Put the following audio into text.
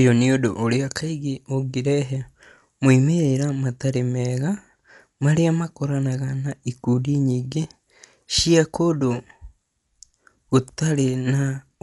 ũyũ nĩũndũ ũrĩa kaingĩ ũngĩrehe moimĩrĩra matarĩ mega marĩa makoranaga na ikundi nyingĩ cia kũndũ gĩtarĩ na